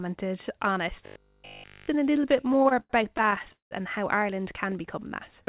commented on it. So, hmm. can you fill us in a little bit more about that and how Ireland can become that? I